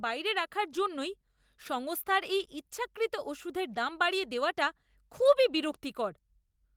বাইরে রাখার জন্যই সংস্থার এই ইচ্ছাকৃত ওষুধের দাম বাড়িয়ে দেওয়াটা খুবই বিরক্তিকর।